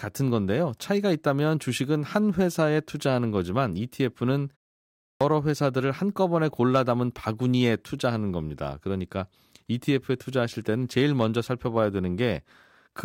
같은 건데요. 차이가 있다면 주식은 한 회사에 투자하는 거지만 ETF는 여러 회사들을 한꺼번에 골라 담은 바구니에 투자하는 겁니다. 그러니까 ETF에 투자하실 때는 제일 먼저 살펴봐야 되는 게그